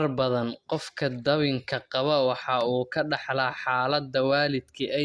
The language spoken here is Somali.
badan, qofka dabinka qaba waxa uu ka dhaxlaa xaaladda waalidkii ay